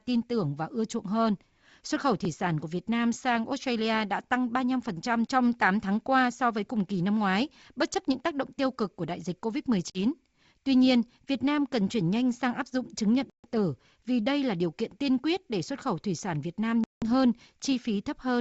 tin tưởng và ưa chuộng hơn. Xuất khẩu thủy sản của Việt Nam sang Australia đã tăng 35% trong 8 tháng qua so với cùng kỳ năm ngoái, bất chấp những tác động tiêu cực của đại dịch COVID-19. Tuy nhiên, Việt Nam cần chuyển nhanh sang áp dụng chứng nhận tử vì đây là điều kiện tiên quyết để xuất khẩu thủy sản Việt Nam hơn, chi phí thấp hơn